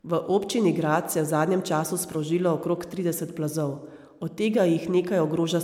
V občini Grad se je v zadnjem času sprožilo okrog trideset plazov, od tega jih nekaj ogroža